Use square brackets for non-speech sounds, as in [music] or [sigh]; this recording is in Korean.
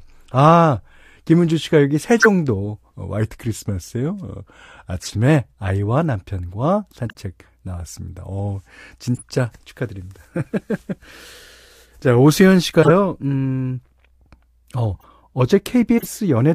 아, 김은주 씨가 여기 세종도 어, 화이트 크리스마스에요 어, 아침에 아이와 남편과 산책 나왔습니다. 어, 진짜 축하드립니다. [laughs] 자, 오수연 씨가요. 음. 어, 어제 KBS